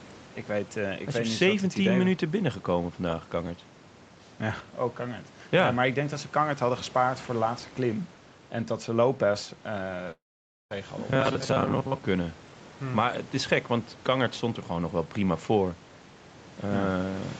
Ik weet, uh, ik weet 17 minuten binnengekomen vandaag, Kangert. Ja, ook oh, Kangert. Ja. maar ik denk dat ze Kangert hadden gespaard voor de laatste klim. En dat ze Lopez eh, dagzegel hadden Ja, dat zou nog wel kunnen. Hmm. Maar het is gek, want Kangert stond er gewoon nog wel prima voor. Eh,